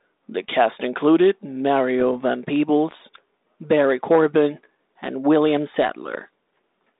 The cast included Mario Van Peebles, Barry Corbin, and William Sadler.